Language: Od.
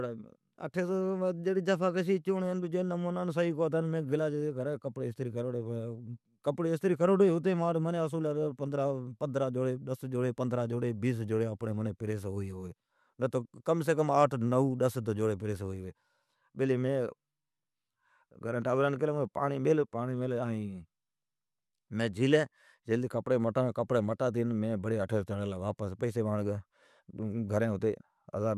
اٹھی جیڑیا جفاکھسیا کرلیا۔ مین ٹابران کیلی پاڑین میلا مین جھیلین پچھی جان، مانجا اصول ہے ڈس جوڑی پندھران جوڑی پریس کروڑی ھوی ئی ھوی۔ مین کپڑی پتی مٹاتی واپس ٹڑین پئیسی مانٹھ ھزار ڈو ھوی گھرین مین گیتی ھلا